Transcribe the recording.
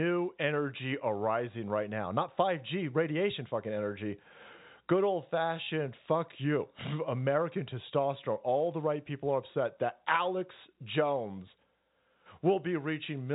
new energy arising right now, not 5G radiation fucking energy, good old fashioned fuck you, American testosterone. All the right people are upset that Alex Jones will be reaching